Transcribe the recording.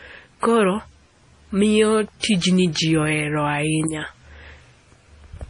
Koro miyo tijni jii ohero ahinya.